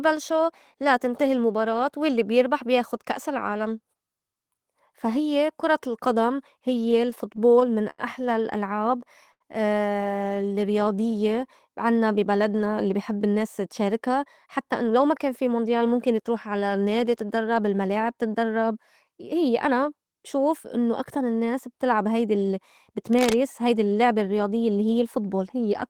بلشو لا تنتهي المُباراة والّي بيربح بياخُد كأس العالم. فا هيّ كُرة القدم هيّ الفوتبول من أحلى الألعاب الرياضيّة عنّا بي بلدنا الّي بحب النّاس تشاركا حتّى إنّو لو ما كان في مونديال مُمكن تروح على نادي تدرّب، الملاعب تتدرّب هيّ أنا بشوف إنّو أكتر النّاس بتلعب هيدي البتمارس هيدي اللّعبة الرياضيّة الّي هيّ الفوتبول هيّ